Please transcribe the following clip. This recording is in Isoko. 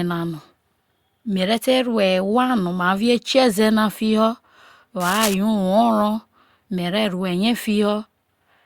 na no, me re te rue egwa no mai vie kieze na fiho woho aye uwo oro me re rue ye fiho